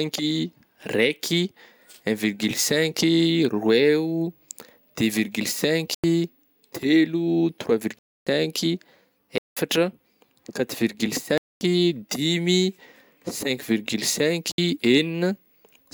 i, raiky, un virgule cinq i, roe o, deux virgule cinq, telo, trois virgule cinq, efatra, quatre virgule cinq, dimy, cinq virgule cinq, enina,